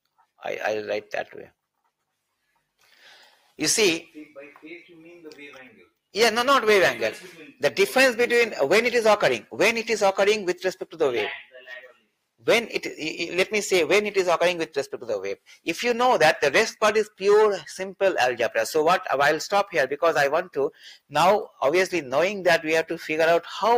I, I'll write that way you see by phase you mean the wave angle yeah no not wave angle the difference between when it is occurring when it is occurring with respect to the wave when it let me say when it is occurring with respect to the wave if you know that the rest part is pure simple algebra so what i'll stop here because i want to now obviously knowing that we have to figure out how